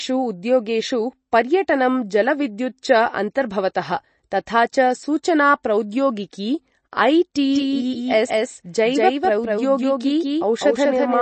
उद्योगेषु पर्यटनं जलविद्युत् च अन्तर्भवतः, तथा च सूचना प्रौद्योगिकी, ऐ.टी.ई.एस्, जैवप्रौद्योगिकी, औषधनिर्माणं,